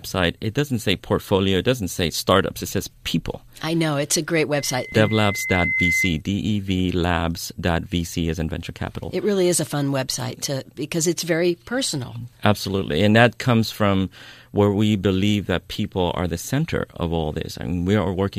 website, it doesn't say portfolio, it doesn't say startups, it says people. I know, it's a great website. devlabs.vc, D-E-V labs.vc is in venture capital. It really is a fun website to because it's very personal. Absolutely. And that comes from where we believe that people are the center of all this. I mean, we are working